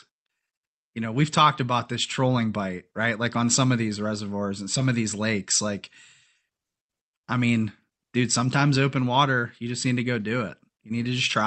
you know, we've talked about this trolling bite, right? Like on some of these reservoirs and some of these lakes. Like, I mean, dude, sometimes open water, you just need to go do it. You need to just try